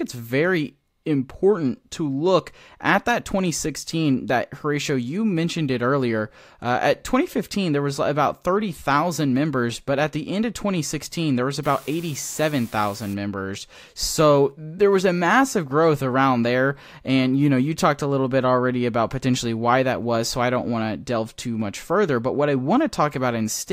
it's very important to look at that 2016 that Horatio you mentioned it earlier uh, at 2015 there was about 30,000 members but at the end of 2016 there was about 87,000 members so there was a massive growth around there and you know you talked a little bit already about potentially why that was so I don't want to delve too much further but what I want to talk about instead